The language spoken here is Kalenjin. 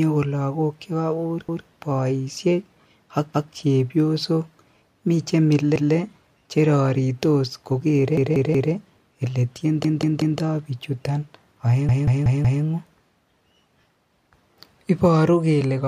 okot lokok chekobur boishek ak chebiosok, mii chemile cheroritos kokeree eletiendo bichuton oenguu, iboruu kelee